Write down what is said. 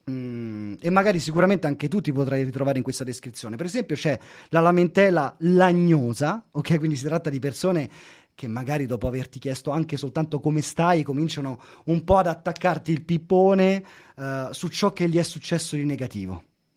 Mm, e magari sicuramente anche tu ti potrai ritrovare in questa descrizione. Per esempio c'è la lamentela lagnosa, ok? Quindi si tratta di persone che magari dopo averti chiesto anche soltanto come stai cominciano un po' ad attaccarti il pippone uh, su ciò che gli è successo di negativo.